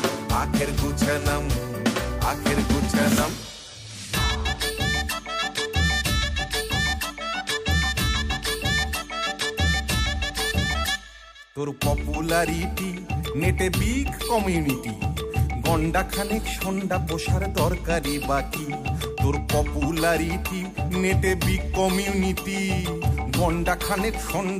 আখের গুছনম আখের গুছনম তোর পপুলারিটি নেটে বিগ কমিউনিটি গন্ডা খানেক সন্ডা পোষার দরকারি বাকি তোর পপুলারিটি নেটে বিগ কমিউনিটি গন্ডা খানেক সন্ডা